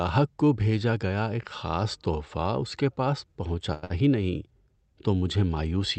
گاہک کو بھیجا گیا ایک خاص تحفہ اس کے پاس پہنچا ہی نہیں تو مجھے مایوسی